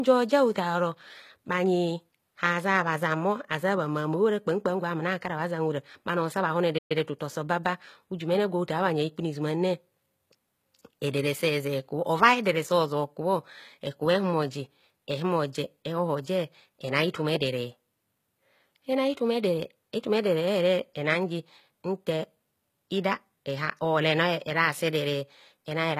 joja ota ro bhaai aza bhazamo aja bha mamoi bho ora kpam kpam gwa kara bhazan hora bhano sa bha hon edere tu tu tu oba ba ujumene gwo tar bhanyi ikpirizumane edere seje ku ova edere so jo kua eke humo ji, ehumoje ehohje mme na itum edere ena itum edere, if um edere ere nan ji nta ida (starmering) ena erasi edere